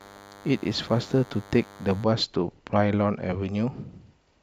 it is faster to take the bus to Plymouth Avenue